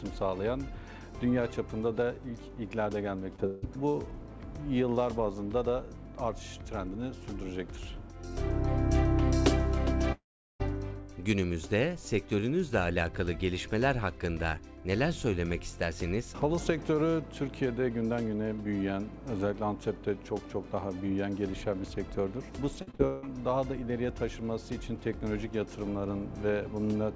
sağlayan dünya çapında da ilk ilklerde gelmektedir. Bu yıllar bazında da artış trendini sürdürecektir. Günümüzde sektörünüzle alakalı gelişmeler hakkında neler söylemek istersiniz? Halı sektörü Türkiye'de günden güne büyüyen, özellikle Antep'te çok çok daha büyüyen, gelişen bir sektördür. Bu sektörün daha da ileriye taşınması için teknolojik yatırımların ve bunun